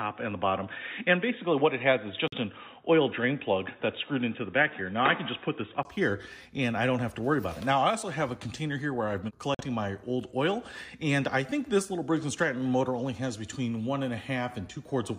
top and the bottom. And basically what it has is just an oil drain plug that's screwed into the back here. Now I can just put this up here and I don't have to worry about it. Now I also have a container here where I've been collecting my old oil, and I think this little Briggs & Stratton motor only has between one and a half and two quarts of